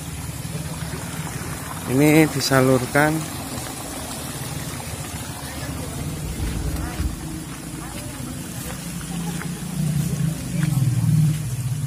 ini disalurkan